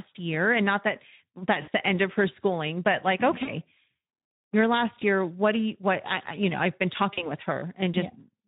year and not that that's the end of her schooling but like mm-hmm. okay your last year what do you what i you know i've been talking with her and just yeah.